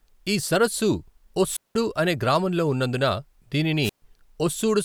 ఈ సరస్సు అనే గ్రామంలో ఉన్నందున దీనిని ఒస్సూడు